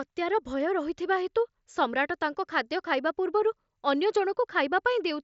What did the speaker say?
ହତ୍ୟାର ଭୟ ରହିଥିବା ହେତୁ ସମ୍ରାଟ ତାଙ୍କ ଖାଦ୍ୟ ଖାଇବା ପୂର୍ବରୁ ଅନ୍ୟ ଜଣକୁ ଖାଇବା ପାଇଁ